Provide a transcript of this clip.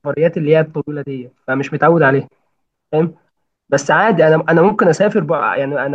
اللي هي الطويله دي فمش متعود عليها فاهم بس عادي انا انا ممكن اسافر بقى يعني انا